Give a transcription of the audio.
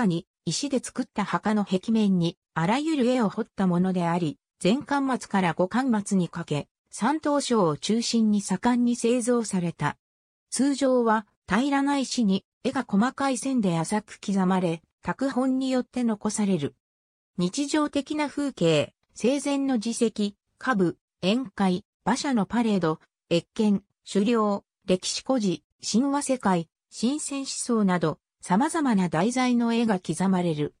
に石で作った墓の壁面にあらゆる絵を彫ったものであり、前巻末から五巻末にかけ、山東省を中心に盛んに製造された。通常は平らな石に絵が細かい線で浅く刻まれ、拓本によって残される。日常的な風景、生前の自席、下部、宴会、馬車のパレード、越見、狩猟、歴史古事、神話世界、新鮮思想など、様々な題材の絵が刻まれる。